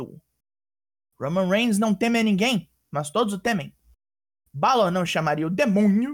Roman Reigns não teme a ninguém, mas todos o temem. Balor não chamaria o demônio